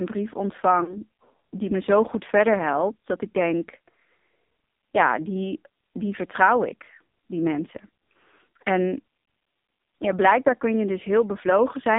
brief ontvang die me zo goed verder helpt, dat ik denk: ja, die, die vertrouw ik, die mensen. En ja, blijkbaar kun je dus heel bevlogen zijn